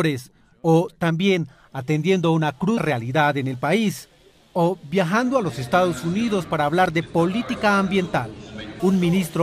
o también atendiendo a una cruda realidad en el país o viajando a los Estados Unidos para hablar de política ambiental. Un ministro